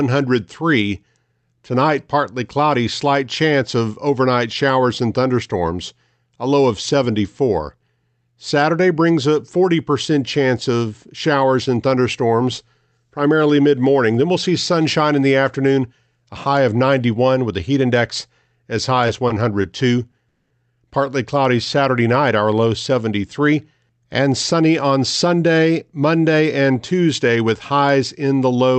103. Tonight, partly cloudy, slight chance of overnight showers and thunderstorms, a low of 74. Saturday brings a 40% chance of showers and thunderstorms, primarily mid morning. Then we'll see sunshine in the afternoon, a high of 91 with a heat index as high as 102. Partly cloudy Saturday night, our low 73, and sunny on Sunday, Monday, and Tuesday with highs in the low